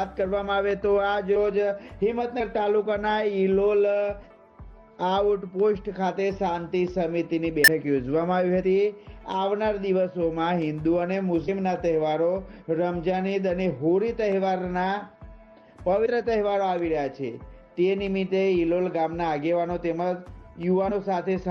વાત કરવામાં આવે તો આજ રોજ હિંમતનગર તાલુકાના ઇલોલ આઉટપોસ્ટ ખાતે શાંતિ સમિતિની બેઠક યોજવામાં આવી હતી આવનાર દિવસોમાં હિન્દુ અને મુસ્લિમના તહેવારો રમઝાન ઈદ અને હોળી તહેવારના પવિત્ર તહેવારો આવી રહ્યા છે તે નિમિત્તે ઇલોલ ગામના આગેવાનો તેમજ યુવાનો સાથે